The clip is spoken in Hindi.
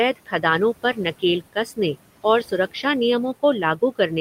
अवैध खदानों पर नकेल कसने और सुरक्षा नियमों को लागू करने